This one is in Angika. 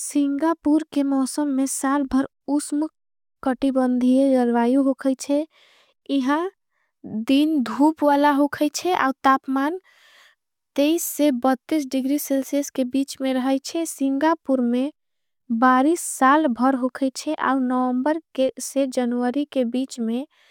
सिंगापूर के मौसम में साल भर उस्म कटी बंधिये । जल वाइव होगाईचे इहा दिन धूप वाला होगाईचे। आओ तापमान डिग्री सेल्सेस के बीच में रहाईचे। सिंगापूर में बारिस साल भर होगाईचे आओ नौमबर। से जन्वरी के बीच में